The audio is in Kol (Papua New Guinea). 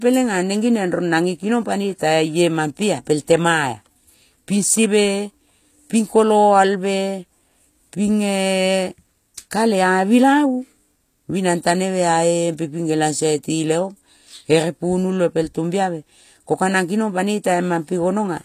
peleng, neng goniong rong nange kinong panoi taiemampea peltemaea, pingse me, ping kolove, pinge kate a niabu binang tanebeampe pingngelaso iteleong ere puonolve pel tombiabe. Ko ka nang kinong panoi teaimampe gonongea